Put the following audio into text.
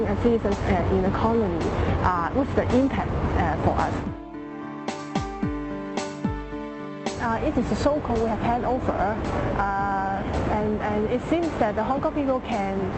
a citizen uh, in a colony? Uh, what's the impact uh, for us? it is so-called we have handover over and it seems that the Hong Kong people can,